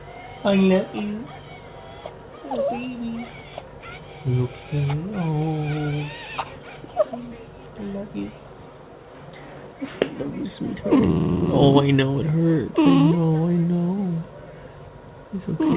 I love you. Oh, baby. You okay? Oh. I love you. I love you, sweetheart. Mm. Oh, I know it hurts. Mm. I mm-hmm. know, I know. It's okay,